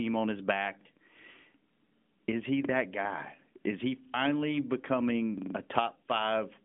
on his back. Is he that guy? Is he finally becoming a top five